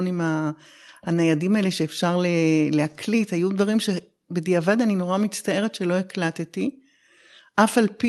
הניידים האלה שאפשר להקליט, היו דברים שבדיעבד אני נורא מצטערת שלא הקלטתי. אף על